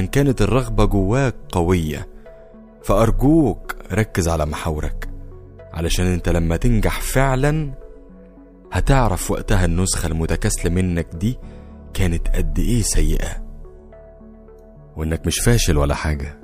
كانت الرغبة جواك قوية فأرجوك ركز على محاورك علشان انت لما تنجح فعلا هتعرف وقتها النسخة المتكاسلة منك دي كانت قد ايه سيئة وانك مش فاشل ولا حاجة